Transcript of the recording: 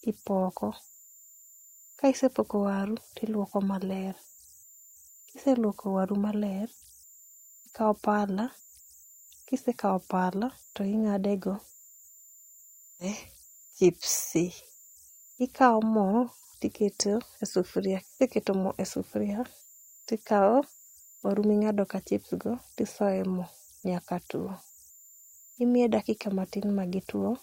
ipoko. Ka ise kawo waru to iluoko. Ka iseluoko waru maler to ikawo pala , ka isekawo pala to ing'ade go chips. To ikawo mo toiketo e sufuria ka iseketo mo e sufuria to ikawo waru ma ing'adoka chips no isoye emo nyaka tuo. Imiye dakika matin nyaka gitwo